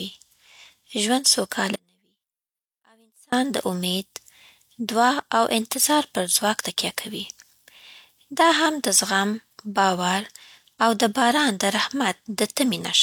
وي، ژوند سوکاله انسان د امید، دعا او انتظار پر ځواک تکیه کوي. دا هم د زغم، باور، او د باران د رحمت د تمې نښه